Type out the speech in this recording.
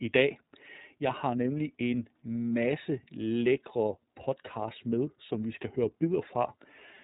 i dag. Jeg har nemlig en masse lækre podcasts med, som vi skal høre bidder fra.